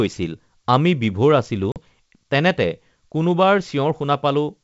হৈছিল আমি বিভোৰ আছিলো তেনেতে কোনোবাৰ চিঞঁৰ শুনা পালো